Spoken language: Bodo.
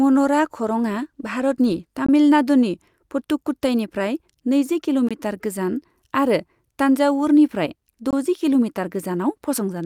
मन'रा खरंआ भारतनि तमिलनादुनि पथ्थुक'थ्थाइनिफ्राय नैजि किल'मिटार गोजान आरो तानजावुरनिफ्राय द'जि किल'मिटार गोजानाव फसंजानाय।